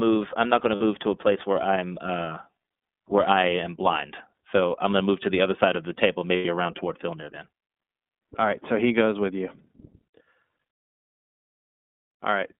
move I'm not going to move to a place where I'm uh where I am blind. So I'm going to move to the other side of the table, maybe around toward Filnir then. All right, so he goes with you. All right,